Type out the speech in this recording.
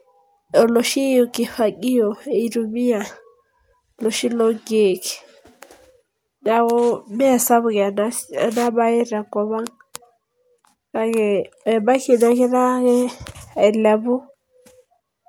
oloshi kifagio eitumiae. oloshi loo nkeek. neeku ime sapuk ena bae te nkop ang. kake ebaiki negira ake ailepu.